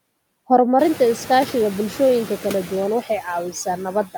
Horumarinta iskaashiga bulshooyinka kala duwan waxay caawisaa nabadda.